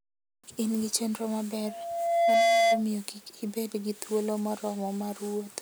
Ka ok in gi chenro maber, mano nyalo miyo kik ibed gi thuolo moromo mar wuotho.